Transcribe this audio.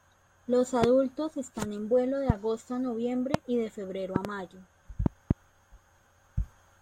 Los adultos están en vuelo de agosto a noviembre y de febrero a mayo.